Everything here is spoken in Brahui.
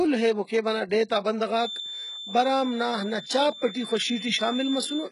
کُل ایب ؤ کھیب ئنا ڈیھ تا بندغاک برام نا ہندا چاپ ٹی خوشی ٹی شامل مسُنو